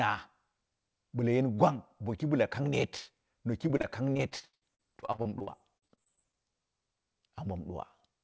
bɨlayeni gwang, boki bɨla kan neet, noki bnɨla kang neet, to ambo mɨ duwa, ambo mɨ duwwa.